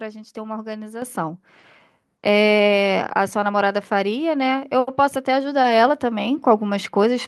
a gente ter uma organização. É, a sua namorada faria, né? Eu posso até ajudar ela também com algumas coisas,